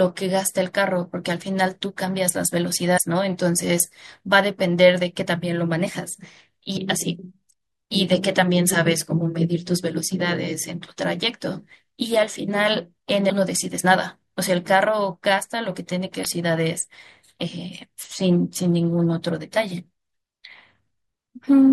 lo que gasta el carro, porque al final tú cambias las velocidades, ¿no? Entonces va a depender de que también lo manejas y así. y de que también sabes cómo medir tus velocidades en tu trayecto. Y al final, en no decides nada. O sea, el carro gasta lo que tiene que velocidades eh, sin, sin ningún otro detalle. Ujú,